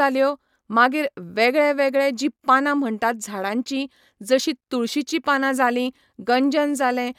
जाल्यो, मागीर वेगळेवेगळे जीं पानां म्हणटात झाडांचीं, जशीं तुळशीचीं पानां जालीं, गंजन जालें